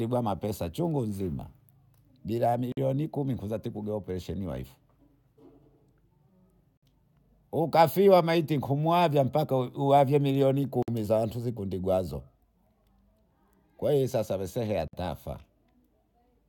mapesa chungu mzima. bila millioni kumi kuzatibu operation waifu ukafiwa maiti kumwaga mbaka uagemillioni kumi nzandiguziukwazo kwahiyo sasa isehe yatwafa.